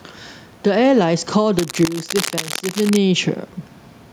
the allies call the drills defensive in nature